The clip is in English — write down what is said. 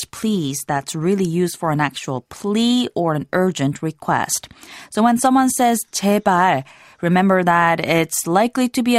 please that's really used for an actual plea or an urgent request. So when someone says 제발, Remember that it's likely to be